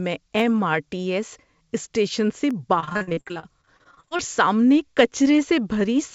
میں M R T S station سے باہر نکلا اور سامنے کچرے سے بھری